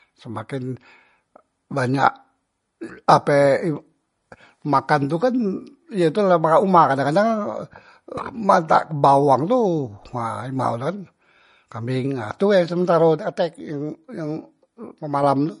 semaken banyak e ape makan tu kan ye tu la pahak uma kadang- kadang matak bawang tu nah imau tu kan kambeng. nah tu be sementaro dak tek yang yang malam tu.